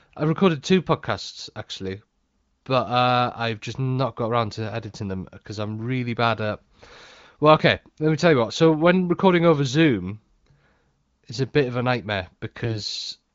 I recorded two podcasts actually, but uh, I've just not got around to editing them because I'm really bad at. Well, okay, let me tell you what. So when recording over Zoom, it's a bit of a nightmare because